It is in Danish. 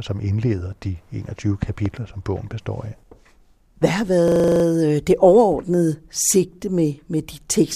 som indleder de 21 kapitler, som bogen består af. Hvad har været øh, det overordnede sigte med, med de tekster,